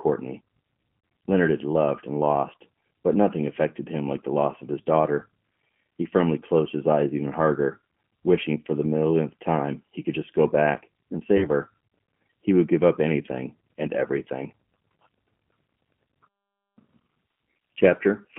Courtney. Leonard had loved and lost, but nothing affected him like the loss of his daughter. He firmly closed his eyes even harder, wishing for the millionth time he could just go back and save her. He would give up anything and everything. Chapter